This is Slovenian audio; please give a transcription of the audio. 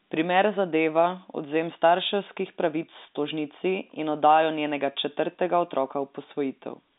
Primer zadeva odvzem starševskih pravic tožnici in oddajo njenega četrtega otroka v posvojitev.